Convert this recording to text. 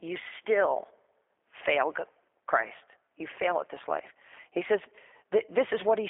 you still fail Christ? You fail at this life. He says, th- this is what he's